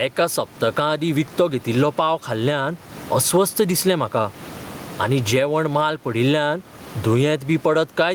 एका सप्तका आदीं विकतो घेतिल्लो पाव खाल्ल्यान अस्वस्थ दिसलें म्हाका आनी जेवण माल पडील्ल्यान दुयेंत बी पडत काय